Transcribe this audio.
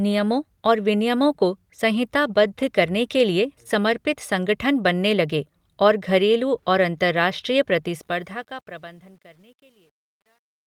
नियमों और विनियमों को संहिताबद्ध करने के लिए समर्पित संगठन बनने लगे और घरेलू और अंतर्राष्ट्रीय प्रतिस्पर्धा का प्रबंधन करने के लिए राष्ट्रीय